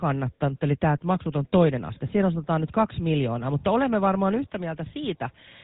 kannattanut, eli tämä maksuton toinen aste. Siinä ostetaan nyt kaksi miljoonaa, mutta olemme varmaan yhtä mieltä siitä,